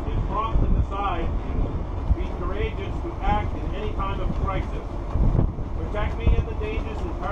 of crisis. Protect me in the dangers and